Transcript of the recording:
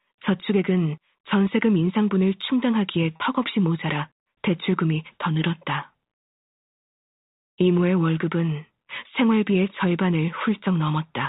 저축액은 전세금 인상분을 충당하기에 턱없이 모자라 대출금이 더 늘었다. 이모의 월급은 생활비의 절반을 훌쩍 넘었다.